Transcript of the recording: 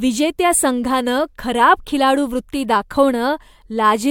विजेत्या संघानं खराब खिलाडूवृत्ती दाखवणं